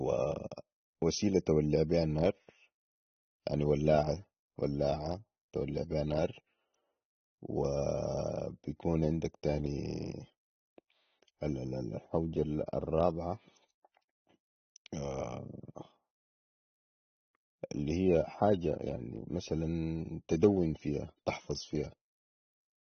و وسيلة تولع بيها النار يعني ولالعه ولالعه تولع بيها النار ويكون عندك تاني الحوجه الرابعة الهي حاجه مثلا تدون فيهاتحفظ فيها